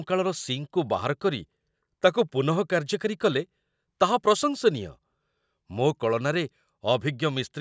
କାଳର ସିଙ୍କ୍‌କୁ ବାହାର କରି ତାକୁ ପୁନଃ କାର୍ଯ୍ୟକାରୀ କଲେ, ତାହା ପ୍ରଶଂସନୀୟ। ମୋ କଳନାରେ ଅଭିଜ୍ଞ